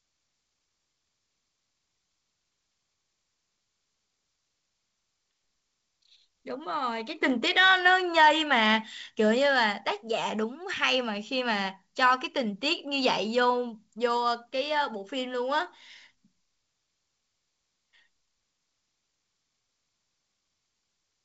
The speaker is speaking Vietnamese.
Đúng rồi, cái tình tiết đó nó nhây mà kiểu như là tác giả đúng hay mà khi mà cho cái tình tiết như vậy vô vô cái ờ, bộ phim luôn á.